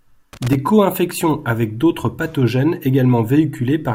Des co-infections avec d'autres pathogènes également véhiculés par